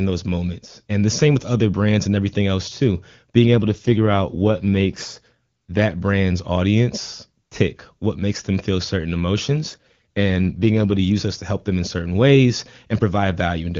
those moments. And the same with other brands and everything else too. Being able to figure out what makes that brand's audience tick, what makes them feel certain emotions, and being able to use us to help them in certain ways and provide value in